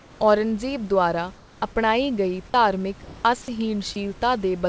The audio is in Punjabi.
ਔਰੰਗਜ਼ੇਬ ਦੁਆਰਾ ਅਪਣਾਈ ਗਈ ਧਾਰਮਿਕ ਅਸਹਿਣਸ਼ੀਲਤਾ ਦੇ